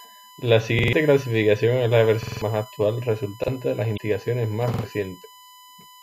La siguiente clasificación es la versión más actual resultante de las investigaciones más recientes.